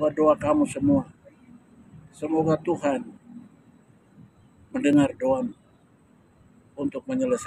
doa kamu semua. Semoga Tuhan mendengar doa untuk menyelesaikan